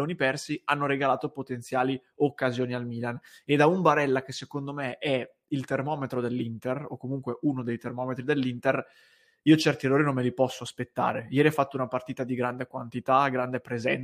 persi hanno regalato potenziali occasioni al Milan. E da un barella che secondo me è il termometro dell'Inter, o comunque uno dei termometri dell'Inter, io certi errori non me li posso aspettare. Ieri ha fatto una partita di grande quantità, grande presenza